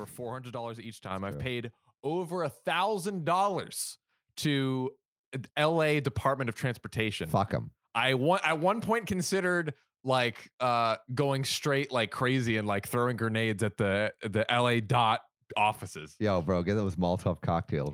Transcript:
$400 each time. I've paid over a $1,000 to LA Department of Transportation. Fuck them. I one at one point considered like uh going straight like crazy and like throwing grenades at the the LA dot offices. Yo, bro, get those Molotov cocktails